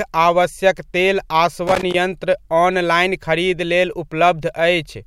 आवश्यक तेल आसवन यंत्र ऑनलाइन खरीद लेल उपलब्ध अछि।